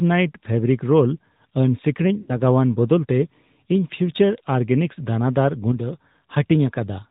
Night fabric roll on ᱥᱤᱠᱲᱤᱡ ᱞᱟᱜᱟᱣᱟᱱ ᱵᱚᱫᱚᱞ ᱛᱮ, ᱤᱧ ᱯᱷᱤᱣᱪᱟᱨ ᱚᱨᱜᱮᱱᱤᱠᱥ ᱫᱟᱱᱟᱫᱟᱨ ᱜᱩᱰᱟᱹ ᱦᱟᱹᱴᱤᱧ ᱟᱠᱟᱫᱟ ᱾